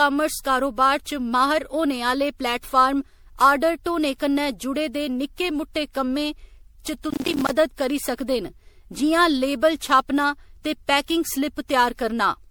Commerce कारोबार च माह्‌र होने आह्‌ले प्लेटफार्म, आर्डर ढोने कन्नै जुड़े दे निक्के मुट्टे कम्में च तुं'दी मदद करी सकदे न, जि'यां लेबल छापना ते पैकिंग स्लिप त्यार करना।